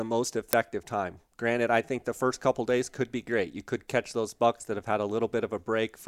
most effective time. Granted, I think the first couple days could be great. You could catch those bucks that have had a little bit of a break